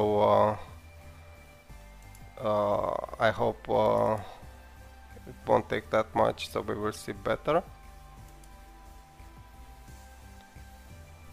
so uh, uh, I hope uh, it won't take that much so we will see better